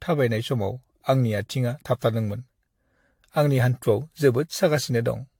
थाबायनाय समाव आंनि आथिङा थाबथादोंमोन। आंनि हानथुआव जोबोद सागासिनो दं।